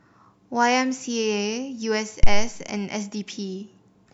Y M C A U S S and S D P